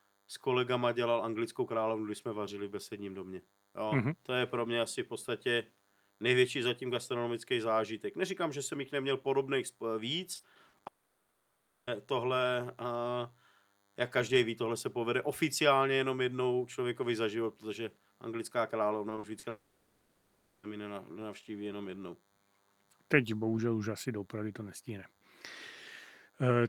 s kolegama dělal anglickou královnu, když jsme vařili v besedním domě. Jo, mm-hmm. To je pro mě asi v podstatě největší zatím gastronomický zážitek. Neříkám, že jsem jich neměl podobných víc, tohle uh, jak každý ví, tohle se povede oficiálně jenom jednou člověkovi za život, protože anglická královna už víckrát zemi nenavštíví jenom jednou. Teď bohužel už asi dopravy to nestíhne. Eh,